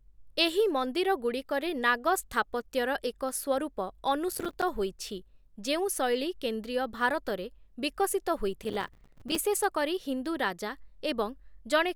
ଏହି ମନ୍ଦିରଗୁଡ଼ିକରେ ନାଗ ସ୍ଥାପତ୍ୟର ଏକ ସ୍ଵରୂପ ଅନୁସୃତ ହୋଇଛି, ଯେଉଁ ଶୈଳୀ କେନ୍ଦ୍ରୀୟ ଭାରତରେ ବିକଶିତ ହୋଇଥିଲା, ବିଶେଷ କରି ହିନ୍ଦୁ ରାଜା ଏବଂ ଜଣେ